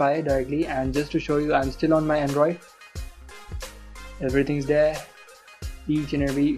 Pi directly and just to show you I'm still on my Android everything's there each and every